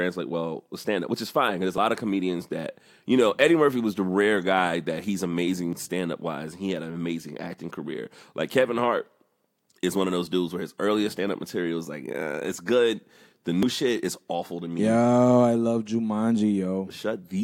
translate well with stand up, which is fine. There's a lot of comedians that you know. Eddie Murphy was the rare guy that he's amazing stand up wise. He had an amazing acting career. Like Kevin Hart is one of those dudes where his earliest stand up material is like, it's good. The new shit is awful to me. Yo, I love Jumanji, yo. Shut the